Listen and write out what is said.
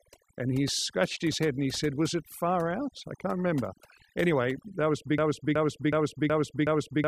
And he scratched his head and he said, Was it far out? I can't remember. Anyway, that was big